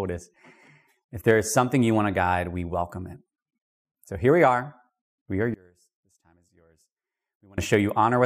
oldest, if there is something you want to guide, we welcome it. So here we are. We are yours. This time is yours. We want to show you honor with